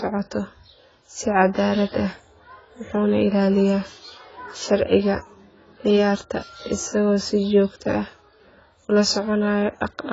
socoto si cadaalad ah wuxuuna ilaaliyaa sharciga ciyaarta isagoo si joogto ah ula soconaya